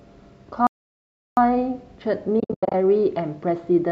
Koi Chutney Mary and President